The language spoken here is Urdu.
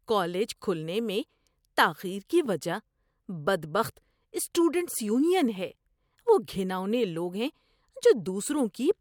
‏کالج کھلنے میں تاخیر کی وجہ بدبخت اسٹوڈنٹس یونین ہے، وہ گھناؤنے لوگ ہیں جو دوسروں کی